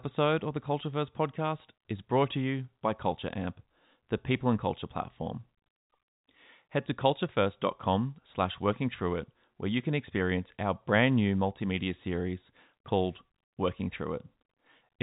episode of the Culture First podcast is brought to you by Culture Amp, the people and culture platform. Head to culturefirst.com slash working through it, where you can experience our brand new multimedia series called Working Through It.